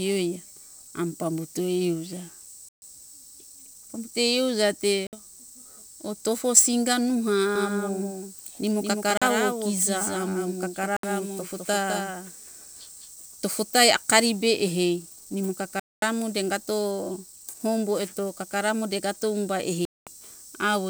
ioi am pambuto iuja pambuto iuja te or or tofo singa nuha amo nimo kakara awo kiza amo kakara mo tofota - tofota akaribe ehei nimo kakara amo dengato hombo eto kakara amo degato umba ehei awo